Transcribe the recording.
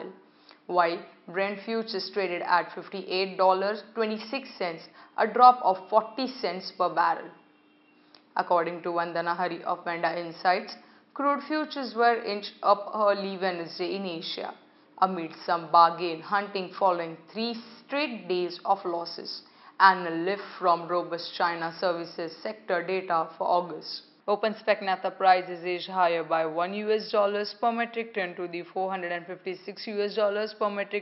while Brent futures traded at $58.26, a drop of 40 cents per barrel. According to Vandana Hari of Vanda Insights, crude futures were inched up early Wednesday in Asia amid some bargain hunting following three straight days of losses and a lift from robust China services sector data for August. OpenSpec naphtha prices edged higher by 1 US dollars per metric ton to the 456 US dollars per metric